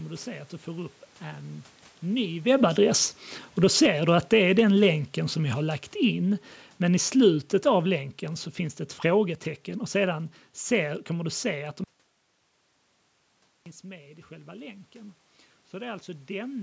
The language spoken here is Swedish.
du se att du får upp en ny webbadress. Och då ser du att det är den länken som jag har lagt in. Men i slutet av länken så finns det ett frågetecken och sedan ser, kommer du se att de finns med i själva länken. Så det är alltså denna